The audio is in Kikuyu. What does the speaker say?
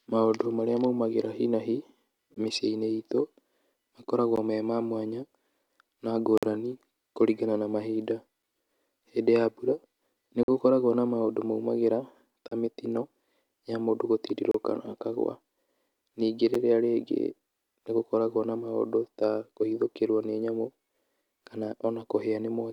Maũndũ marĩa maumagĩra hi na hi, mĩciĩ-inĩ itũ, makoragwo me ma mwanya, na ngũrani, kũringana na mahinda, hĩndĩ ya mbura, nĩgũkoragwo na maũndũ maumagĩra ta mĩtino ya mũndũ gũtindirũka akagwa, ningĩ rĩrĩa rĩngĩ nĩgũkoragwo na maũndũ ta kũhithũkĩrwo nĩ nyamũ, kana ona kũhĩa nĩ mwaki,